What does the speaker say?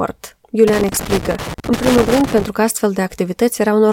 sport. Iulian explică, în primul rând pentru că astfel de activități erau